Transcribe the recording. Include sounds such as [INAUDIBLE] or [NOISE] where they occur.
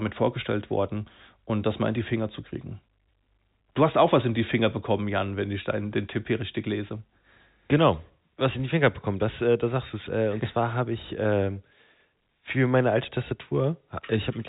Summit vorgestellt worden und das mal in die Finger zu kriegen. Du hast auch was in die Finger bekommen, Jan, wenn ich deinen, den Tipp hier richtig lese. Genau, was in die Finger bekommen, das, äh, da sagst du es. Äh, und zwar [LAUGHS] habe ich äh, für meine alte Tastatur, ich habe